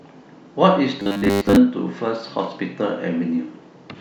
What IS The distance to First Hospital Avenue